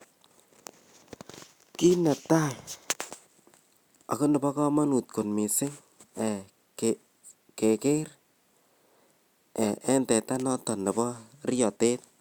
Kit netai ako Nebo kamanut kot mising kegeren teta noton Nebo riyatet